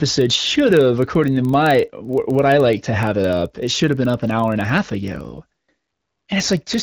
episode should have according to my what i like to have it up it should have been up an hour and a half ago and it's like just